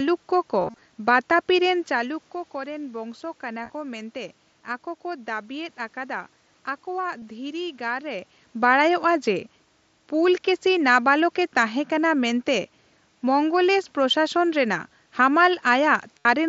ᱪᱟᱞᱩᱠᱠᱚ ᱠᱚ ᱵᱟᱛᱟᱯᱤ ᱨᱮᱱ ᱪᱟᱞᱩᱠᱠᱚ ᱠᱚᱨᱮᱱ ᱵᱚᱝᱥᱚ ᱠᱟᱱᱟ ᱠᱚ ᱢᱮᱱᱛᱮ ᱟᱠᱚ ᱠᱚ ᱫᱟᱵᱤᱭᱮᱛ ᱟᱠᱟᱫᱟ, ᱟᱠᱚᱣᱟᱜ ᱫᱷᱤᱨᱤ ᱜᱟᱨ ᱨᱮ ᱵᱟᱰᱟᱭᱚᱜᱼᱟ ᱡᱮ ᱯᱩᱞᱚᱠᱮᱥᱤ ᱱᱟᱵᱟᱞᱚᱠ ᱮ ᱛᱟᱸᱦᱮᱠᱟᱱᱟ ᱢᱮᱱᱛᱮ ᱢᱚᱝᱜᱚᱞᱮᱥ ᱯᱨᱚᱥᱟᱥᱚᱱ ᱨᱮᱱᱟᱜ ᱦᱟᱢᱟᱞ ᱟᱭᱟᱜ ᱛᱟᱨᱮᱱ